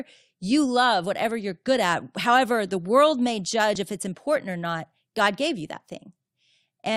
you love, whatever you're good at, however, the world may judge if it's important or not God gave you that thing.